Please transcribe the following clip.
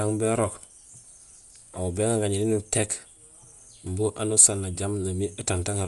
imbi érok, aw béŋaar gañéni nutéék bo anusaan najaam namiir étantang